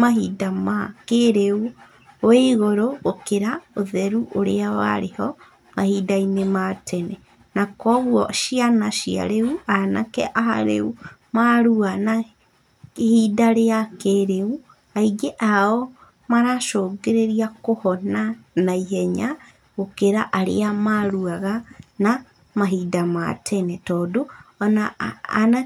mahinda ma kĩrĩu, wĩ igũrũ gũkĩra ũtheru ũrĩa warĩho mahinda-inĩ ma tene, na kwa ũguo ciana cia rĩu, anake a rĩu marua na ihinda rĩa kĩrĩu, aingĩ ao maracũngĩrĩria kũhona na ihenya gũkĩra arĩa maruaga na mahinda ma tene tondũ ona anake